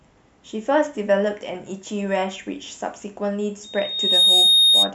she first developed an itchy rash which subsequently spread to the whole body